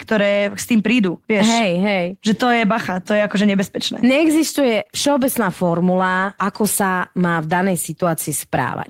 ktoré s tým prídu. Vieš? Hej, hej. Že to je bacha, to je akože nebezpečné. Neexistuje všeobecná formula, ako sa má v danej situácii správať.